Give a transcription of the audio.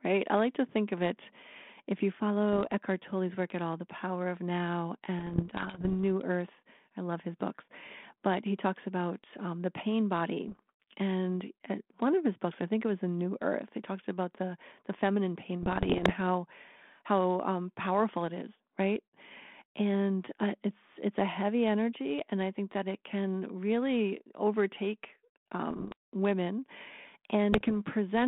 right? I like to think of it. If you follow Eckhart Tolle's work at all, The Power of Now and uh, The New Earth, I love his books, but he talks about um, the pain body and at one of his books, I think it was the New Earth, he talks about the the feminine pain body and how how um, powerful it is, right? And uh, it's it's a heavy energy, and I think that it can really overtake um, women, and it can present